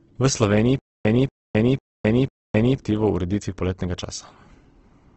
V Sloveniji direktivo o ureditvi poletnega časa.